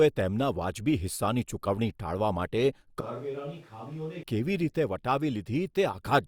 તેમના વાજબી હિસ્સાની ચૂકવણી ટાળવા માટે કરવેરાની ખામીઓને કેવી રીતે વટાવી લીધી, તે આઘાતજનક